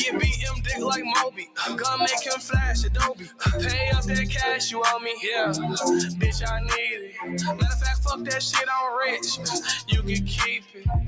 Get BM dick like Moby. Gun make him flash Adobe. Pay up that cash you owe me. Yeah, bitch, I need it. Matter of fact, fuck that shit, I'm rich. You can keep it.